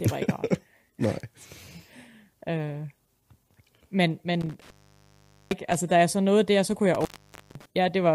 det var ikke godt. Nej. øh, men, men, altså da jeg så noget der, så kunne jeg Ja, det var